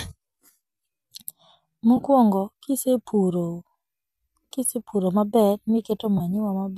Mokwongo, kisepuro kisepuro maber miketo manure maber